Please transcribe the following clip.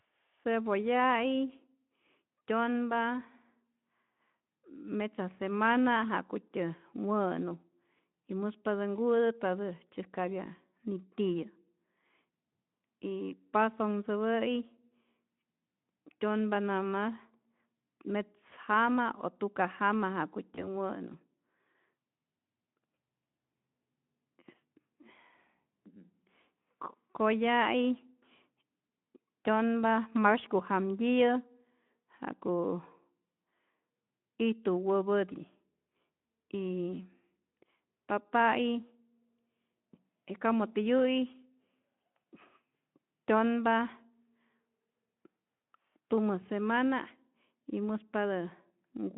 Cebolla'i tyonpa metza semana ja'kutyä wä'nu y muspatä nku'tä ntatä tzyäjkapya nitiyä, y pasonh ntzäpä'i tyonpa namas metz jama o tuka jama ja'kutyä wä'nu, ko koya'i tyonpa maksyku jamtyiyä ja'ku ijtu wäpäti, y papa'i kamotiyu'i tyonpa tumä semana' y muspatä